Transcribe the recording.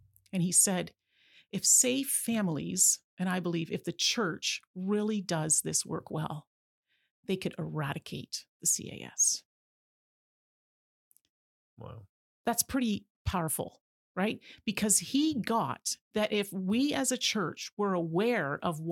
And he said, if safe families, and I believe if the church really does this work well, they could eradicate the CAS. Wow. That's pretty powerful right? Because he got that if we as a church were aware of